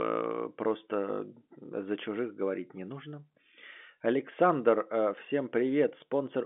э, просто за чужих говорить не нужно. Александр, э, всем привет. Спонсор